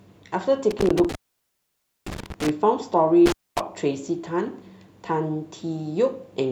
after taking found stories about Tracey Tan Tan Tee Yoke and